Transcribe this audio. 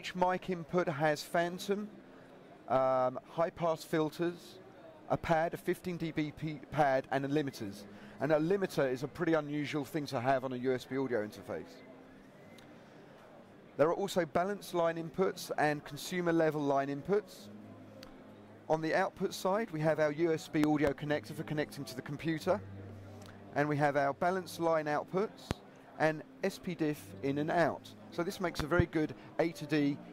Each mic input has phantom um, high pass filters, a pad, a 15 dB pad, and a limiters. And a limiter is a pretty unusual thing to have on a USB audio interface. There are also balanced line inputs and consumer level line inputs. On the output side, we have our USB audio connector for connecting to the computer, and we have our balanced line outputs and SPDIF in and out. So this makes a very good A to D,